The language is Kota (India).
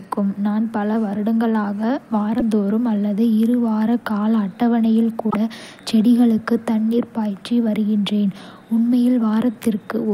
இருக்கும். நான் பல வருடங்களாக வாரந்தோறும், அல்லது இரு வார கால அட்டவணையில் செடிகளுக்கு தண்ணீர் பாய்ச்சி வருகிறேன் - உண்மையில் வாரத்திற்கு